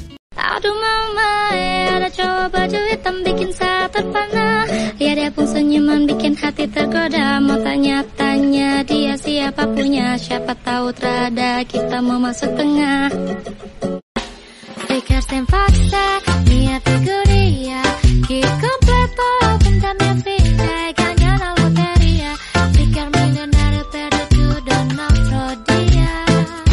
Aduh mama, ya ada cowok baju hitam bikin saya terpana Ya dia pun senyuman bikin hati tergoda Mau tanya-tanya dia siapa punya Siapa tahu terada kita mau masuk tengah Pickers dan